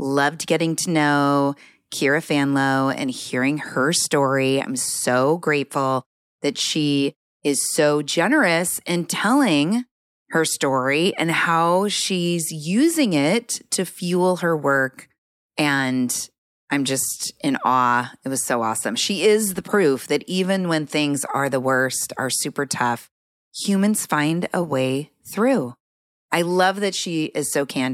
Loved getting to know Kira Fanlow and hearing her story. I'm so grateful that she is so generous in telling her story and how she's using it to fuel her work. And I'm just in awe. It was so awesome. She is the proof that even when things are the worst, are super tough, humans find a way through. I love that she is so candid